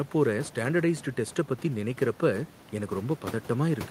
வரப்போற ஸ்டாண்டடைஸ்டு டெஸ்ட்ட பத்தி நனைக்கிறப்ப எனக்கு ரொம்ப பதட்டமா இருக்கு.